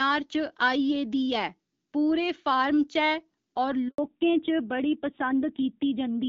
मयार च आई ए दी ऐ पूरे फार्म च ऐ होर लोकें च बड़ी पसंद कीती जंदी